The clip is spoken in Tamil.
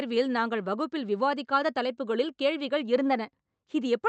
தேர்வில் நாங்கள் வகுப்பில் விவாதிக்காத தலைப்புகளில் கேள்விகள் இருந்தன. இது எப்படி